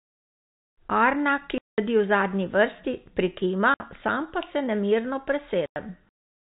Arna, ki sedi v zadnji vrsti, prikima, sam pa se nemirno presedem.